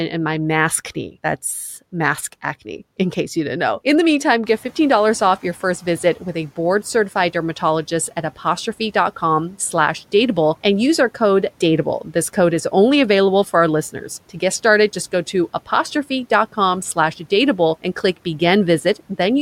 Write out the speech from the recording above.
in my mask acne. That's mask acne, in case you didn't know. In the meantime, get $15 off your first visit with a board certified dermatologist at apostrophe.com slash dateable and use our code dateable. This code is only available for our listeners. To get started, just go to apostrophe.com slash dateable and click begin visit. Then